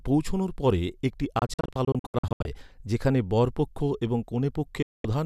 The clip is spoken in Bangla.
পৌঁছনোর পরে একটি আচার পালন করা হয় যেখানে বর পক্ষ এবং কনে পক্ষের প্রধান